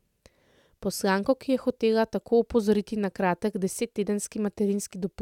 Poslanko, ki je hotela tako opozoriti na kratek desettedenski materinski